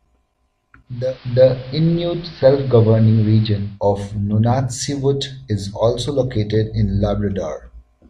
The Inuit self-governing region of Nunatsiavut is also located in Labrador.